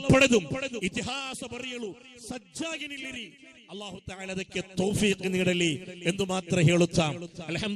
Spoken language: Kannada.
ಪಡೆದು ಇತಿಹಾಸ ಬರೆಯಲು ಸಜ್ಜ ಹೆಚ್ಚಾಗಿ ನಿಲ್ಲಿರಿ ಅಲ್ಲಾಹು ತೌಫೀಕ್ ನೀಡಲಿ ಎಂದು ಮಾತ್ರ ಹೇಳುತ್ತಾ